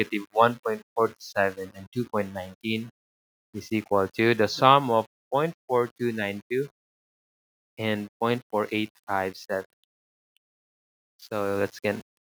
negative 1.47 and 2.19 is equal to the sum of 0.4292 and 0.4857 so let's get